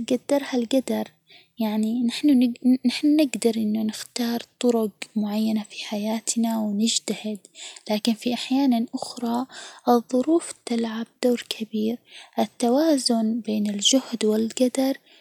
جدرها الجدر، يعني إحنا نجدر نحن نجدر إنه نختار طرج معينة في حياتنا، ونجتهد ، لكن في أحيان أخرى الظروف تلعب دور كبير، التوازن بين الجهد، والقدر